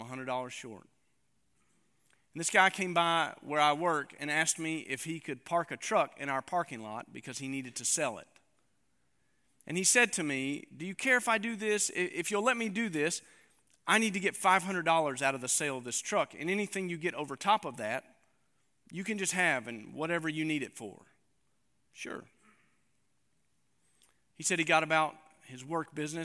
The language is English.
$100 short. And this guy came by where I work and asked me if he could park a truck in our parking lot because he needed to sell it. And he said to me, Do you care if I do this? If you'll let me do this, I need to get $500 out of the sale of this truck. And anything you get over top of that, you can just have and whatever you need it for. Sure. He said he got about his work business,